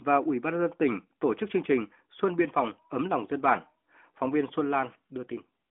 và Ủy ban nhân dân tỉnh tổ chức chương trình Xuân Biên phòng ấm lòng dân bản. Phóng viên Xuân Lan đưa tin.